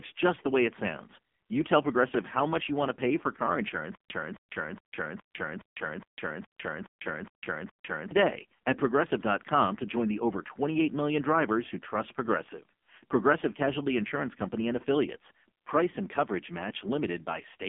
just the way it sounds. You tell Progressive how much you want to pay for car insurance, today at progressive.com to join the over 28 million drivers who trust Progressive. Progressive Casualty Insurance Company and Affiliates. Price and coverage match limited by state